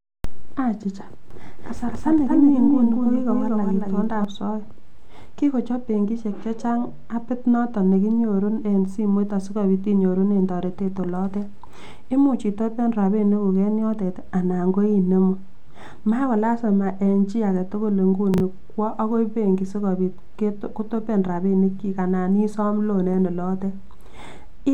Achicha kasarta nekimi nguni ko kikowalak itondab soet kikochob benkishek chechang appit noton nekinyoru en simoit asikobit inyorunen toretet olotet, imuch itopen rabinikuk en yotet anan ko inemu, makolasima en chii aketukul kwoo akoi benki sikobit kotopen rabinik anan isom loan en olotet,